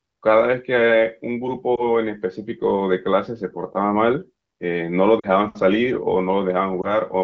cada vez que un grupo en específico de clase se portaba mal, eh, no los dejaban salir o no los dejaban jugar